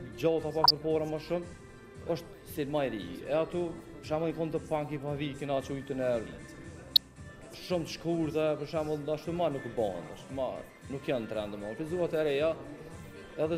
gjallë, ta pa kërpora ma shumë, është si të majri. E atu shamë i kohën të punk i pa vi, që ujtë në erë shumë të shkurë dhe për shambull në ashtu ma nuk bëhen, ashtu ma nuk janë të rendë ma. Frizurat e reja, edhe